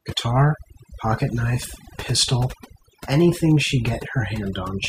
Guitar, pocket knife, pistol, anything she get her hand on